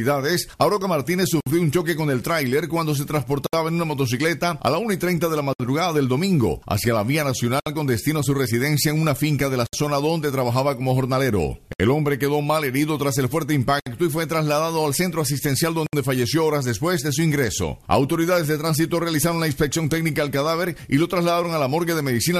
autoridades, Aroca Martínez sufrió un choque con el tráiler cuando se transportaba en una motocicleta a la 1 y 30 de la madrugada del domingo hacia la vía nacional con destino a su residencia en una finca de la zona donde trabajaba como jornalero. El hombre quedó mal herido tras el fuerte impacto y fue trasladado al centro asistencial donde falleció horas después de su ingreso. Autoridades de tránsito realizaron la inspección técnica al cadáver y lo trasladaron a la morgue de medicina